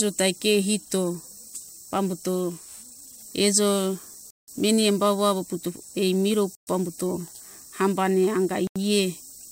ta ke hito pambuto ejo meni embo awo - awo puto ai miro pambuto hambane anga ie